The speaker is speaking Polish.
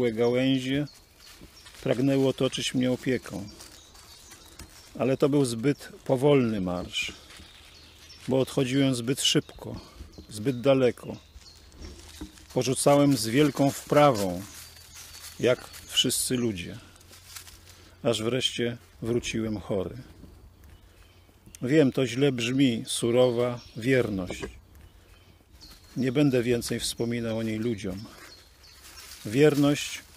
gałęzie, pragnęły otoczyć mnie opieką. Ale to był zbyt powolny marsz bo odchodziłem zbyt szybko, zbyt daleko. Porzucałem z wielką wprawą, jak wszyscy ludzie. Aż wreszcie wróciłem chory. Wiem, to źle brzmi, surowa wierność. Nie będę więcej wspominał o niej ludziom. Wierność